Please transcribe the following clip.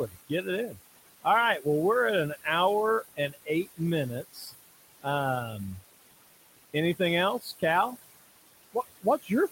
Get it in. All right. Well, we're at an hour and eight minutes. Um, anything else, Cal? What What's your favorite